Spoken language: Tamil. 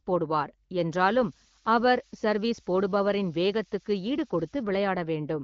போடுவார், என்றாலும் அவர் சர்வீஸ் போடுபவரின் வேகத்துக்கு ஈடுகொடுத்து விளையாட வேண்டும்.